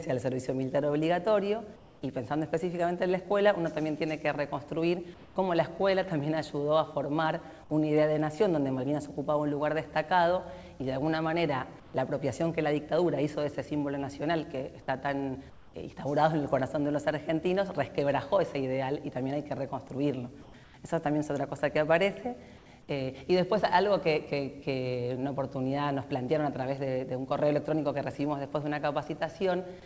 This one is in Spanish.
del servicio militar obligatorio y pensando específicamente en la escuela, uno también tiene que reconstruir cómo la escuela también ayudó a formar una idea de nación donde Malvinas ocupaba un lugar destacado y de alguna manera la apropiación que la dictadura hizo de ese símbolo nacional que está tan eh, instaurado en el corazón de los argentinos, resquebrajó ese ideal y también hay que reconstruirlo. esa también es otra cosa que aparece. Eh, y después algo que, en una oportunidad nos plantearon a través de, un correo electrónico que recibimos después de una capacitación